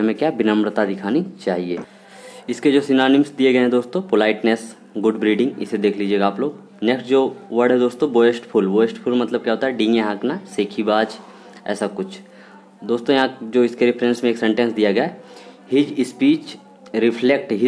हमें क्या विनम्रता दिखानी चाहिए इसके जो सिनानिम्स दिए गए हैं दोस्तों पोलाइटनेस गुड ब्रीडिंग इसे देख लीजिएगा आप लोग नेक्स्ट जो वर्ड है दोस्तों बोएस्टफुल बोएस्टफुल मतलब क्या होता है डींगे हाँकना सेखीबाज ऐसा कुछ दोस्तों यहाँ जो इसके रेफरेंस में एक सेंटेंस दिया गया है हिज स्पीच रिफ्लेक्ट